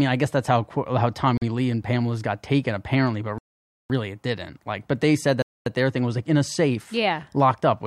mean, I guess that's how how Tommy Lee and Pamela's got taken apparently, but really it didn't. Like, but they said that their thing was like in a safe, yeah, locked up.